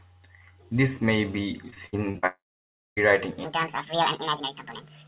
This may be seen by rewriting in terms of real and imaginary components.